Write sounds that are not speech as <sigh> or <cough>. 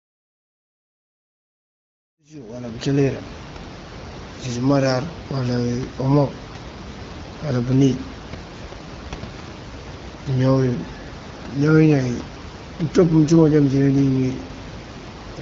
Bujoonjá jeej mëlik ţú dí usiw uwala bëcëlira kanjeej madar wala omo kaká pënij këñaw yul. <noise> Mëñaw iñan ink mëţoop ajaroon mucína dí iŋeri. <noise>